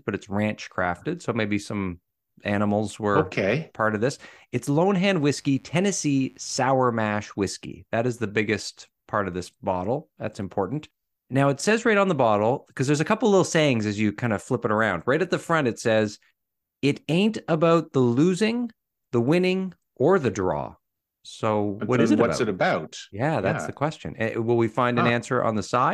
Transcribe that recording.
but it's ranch crafted. So maybe some animals were okay. part of this. It's Lone Hand Whiskey, Tennessee Sour Mash Whiskey. That is the biggest part of this bottle. That's important. Now it says right on the bottle, because there's a couple little sayings as you kind of flip it around. Right at the front, it says, It ain't about the losing, the winning, or the draw. So but what is it? What's about? it about? Yeah, that's yeah. the question. Eh, will we find an huh. answer on the side?